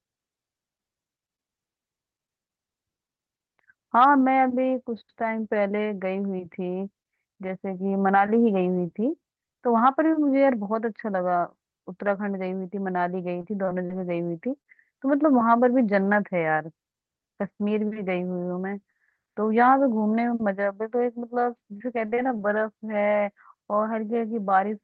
हाँ मैं अभी कुछ टाइम पहले गई हुई थी जैसे कि मनाली ही गई हुई थी तो वहां पर भी मुझे यार बहुत अच्छा लगा उत्तराखंड गई हुई थी मनाली गई थी दोनों जगह गई हुई थी तो मतलब वहां पर भी जन्नत है यार कश्मीर भी गई हुई हूँ मैं तो यहाँ पे घूमने में मजा भी तो एक मतलब जिसे कहते हैं ना बर्फ है और हल्की हल्की बारिश